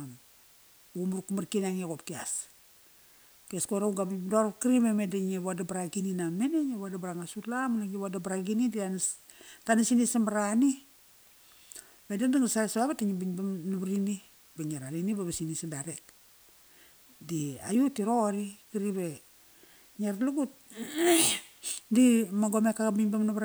qumarkumarki nange qopkias. Qopkias koir kaung ga bingbam, doqor kri va meda ngi vodam vat agini nama mene? Ngi vodam vat anga sutlam unak ngi vodam vat agini di ranas, ta nas ini samarani. Ve dangdang da sare savavat da ngi bingbam navarini, ba ngi ral ini ba vasini sadarek. Di aiut di roqori. Qri ve ngi rat lagut di ama gomeka qa bingbam